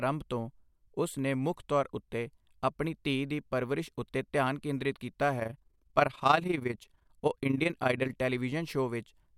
ਅਰੰਭ ਤੋਂ, ਉਸ ਨੇ ਮੁੱਖ ਤੌਰ ਉੱਤੇ ਆਪਣੀ ਧੀ ਦੀ ਪਰਵਰਿਸ਼ ਉੱਤੇ ਧਿਆਨ ਕੇਂਦ੍ਰਿਤ ਕੀਤਾ ਹੈ, ਪਰ ਹਾਲ ਹੀ ਵਿੱਚ ਉਹ ਇੰਡੀਅਨ ਆਈਡਲ ਟੈਲੀਵਿਜ਼ਨ ਸ਼ੌ ਵਿਚ